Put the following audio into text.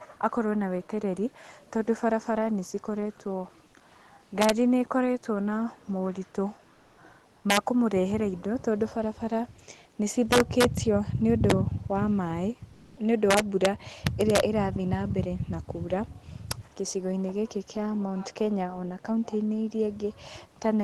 akorũo na wetereri, tondũ barabara nĩcikoretuo, ngari nĩikoretũo na maũritu, ma kũmũrehera indo, tondũ barabara nĩcithũkĩtio, nĩũndũ wa maĩ, nĩũndũ wa mbura ĩrĩa ĩrathiĩ na mbere na kura, gĩcigo-inĩ gĩkĩ kĩa Mt. Kenya ona kaunti-inĩ iria ingĩ ta